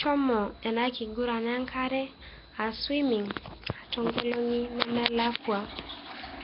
Ashomo ena kiguran enk'are aa swimming too ngolong'i nemelakwa.